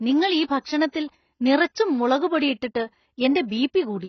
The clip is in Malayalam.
നിങ്ങൾ ഈ ഭക്ഷണത്തിൽ നിറച്ചും മുളകുപൊടി ഇട്ടിട്ടു എന്‍റെ ബി.പി കൂടി.